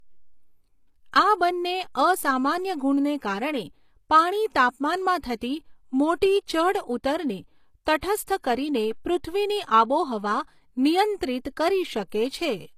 આ બંને અસામાન્ય ગુણને કારણે પાણી તાપમાનમાં થતી મોટી ચઢઉતરને તટસ્થ કરીને પૃથ્વીની આબોહવા નિયંત્રિત કરી શકે છે.